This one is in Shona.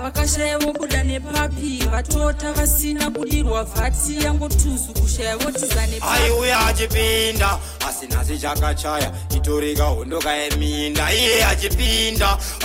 vakashayavobuda nepapi vatota vasina budirwa vhati yangotuzu kushayavotiza neaiuya achipinda asi nhasi chakachaya itorika hondokaeminda iye achipinda